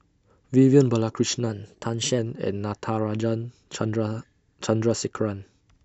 Vivian Balakrishnan Tan Shen and Natarajan Chandra Chandrasekaran